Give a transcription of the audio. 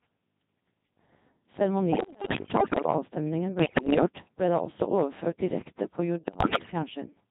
Seremonien der resultatet av avstemningen ble kunngjort, ble da også overført direkte på jordansk fjernsyn.